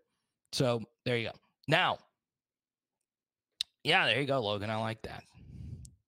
so there you go. Now, yeah, there you go, Logan. I like that.